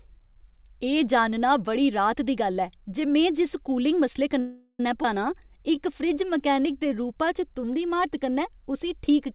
एह् जानना बड़ी राहत दी गल्ल ऐ जे में जिस कूलिंग मसले कन्नै भुगता ना आं, इक फ्रिज मैकेनिक दे रूपा च तुं'दी म्हारत कन्नै उस्सी ठीक